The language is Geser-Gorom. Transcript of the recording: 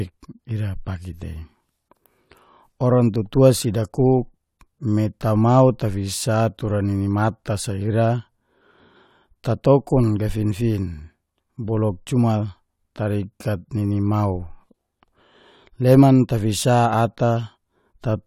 ira paki tei. Orang tutua si dakuk, me tamau tafisa utra nini mata si ira, tatokun gafifin boluk cuma tarikat nini mau leman tafisa ata